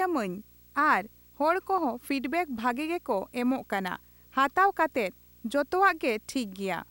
ᱫᱟᱲᱮᱭᱟᱹᱢᱟᱹᱧ ᱟᱨ ᱦᱚᱲ ᱠᱚᱦᱚᱸ ᱯᱷᱤᱰᱵᱮᱠ ᱵᱷᱟᱜᱤ ᱜᱮᱠᱚ ᱮᱢᱚᱜ ᱠᱟᱱᱟ ᱦᱟᱛᱟᱣ ᱠᱟᱛᱮᱫ ᱡᱚᱛᱚᱣᱟᱜ ᱜᱮ ᱴᱷᱤᱠᱜᱮᱭᱟ ᱾